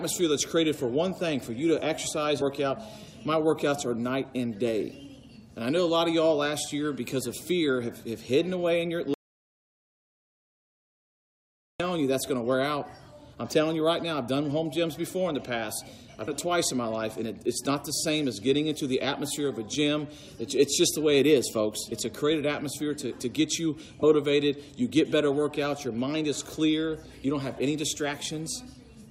atmosphere that's created for one thing, for you to exercise work out. My workouts are night and day. And I know a lot of y'all last year, because of fear, have, have hidden away in your, telling you, that's going to wear out. I'm telling you right now, I've done home gyms before in the past. I've it twice in my life, and it, it's not the same as getting into the atmosphere of a gym. it's just the way it is, folks. It's a created atmosphere to, to get you motivated. You get better workouts. Your mind is clear. You don't have any distractions.